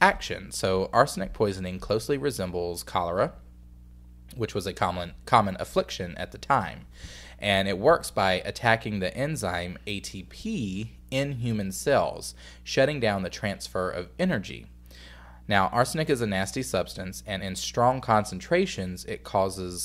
action. So, arsenic poisoning closely resembles cholera, which was a common, common affliction at the time. And it works by attacking the enzyme ATP in human cells, shutting down the transfer of energy. Now, arsenic is a nasty substance, and in strong concentrations, it causes